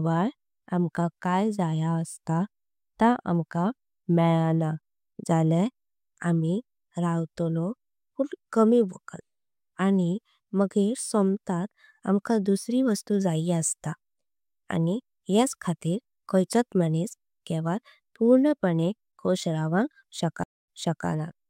जेवे आमका। काय जाया अस्ता ता आमका मेळला जल्या आमी। रवटलो पुण कमी वगात आणि मगीर सोम्तत। आमका दुसरी वस्तु जायी अस्ता आणि याच खातिर। खैचोत माणस केवट पूर्ण पाणे खुश रवंकं शकत ना।